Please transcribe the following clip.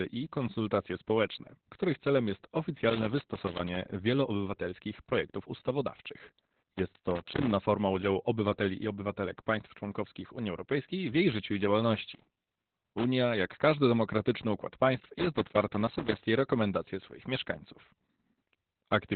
i konsultacje społeczne, których celem jest oficjalne wystosowanie wieloobywatelskich projektów ustawodawczych. Jest to czynna forma udziału obywateli i obywatelek państw członkowskich Unii Europejskiej w jej życiu i działalności. Unia, jak każdy demokratyczny układ państw, jest otwarta na sugestie i rekomendacje swoich mieszkańców.